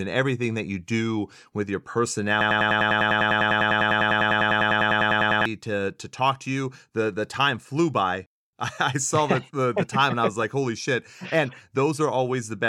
and everything that you do with your personality happy to to talk to you. The the time flew by I saw the, the, the, time and I was like, holy shit. And those are always the best